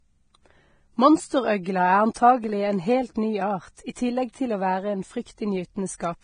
Monsterøgla er antagelig en helt ny art, i tillegg til å være en fryktinngytende skapning.